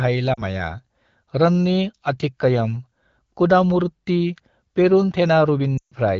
गाहाय लामाया रन्नी-अथिक्कयम-कुदामुरुट्टी-पेरूनथेनारूवीननिफ्राय